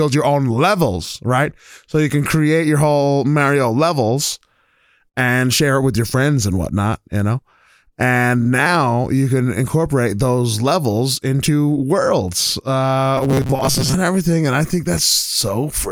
build your own levels, right? So you can create your whole Mario levels and share it with your friends and whatnot, you know? And now you can incorporate those levels into worlds uh, with bosses and everything. And I think that's so